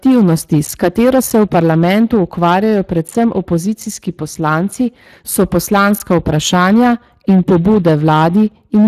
aktivnosti, s katero se v parlamentu ukvarjajo predvsem opozicijski poslanci, so poslanska vprašanja in pobude vladi in